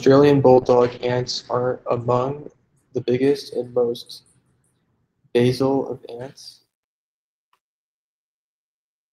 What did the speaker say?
Australian bulldog ants are among the biggest and most basal of ants.